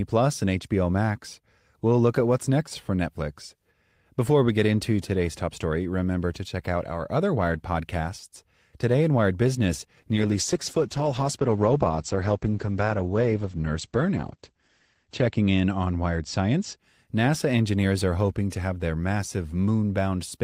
Plus and HBO Max. We'll look at what's next for Netflix. Before we get into today's top story, remember to check out our other Wired podcasts. Today in Wired Business, nearly six foot tall hospital robots are helping combat a wave of nurse burnout. Checking in on Wired Science, NASA engineers are hoping to have their massive moon-bound